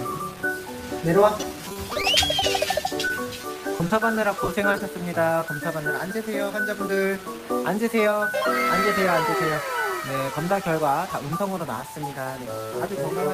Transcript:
내려와 검사 받느라 고생하셨습니다 검사 받느라 앉으세요 환자분들 앉으세요 앉으세요 앉으세요 네 검사 결과 다 음성으로 나왔습니다 네 아주